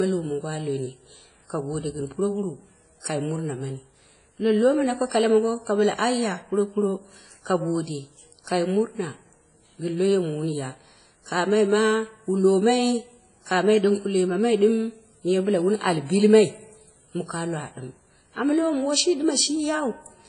low mongo a lomi ka gode gɨn puroguru ka marne mani. Nong lowo mɨ na ko kala mongo kai ɓalmai ayya puropuro ka gode, kai muna gɨn loyo mɨ wun ya kamai ma wu loyonnai kamai, ɓɨm ku loi ma mai ɓɨm miya bile wun al, bilmai, mɨ ka, wa ɓɨm, ama low mɨ woi shi ɓɨm- shi ya ɓɨmɨu shi